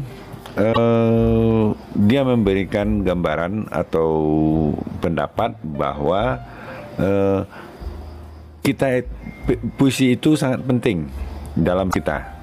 eh, dia memberikan gambaran atau pendapat bahwa eh, kita puisi itu sangat penting dalam kita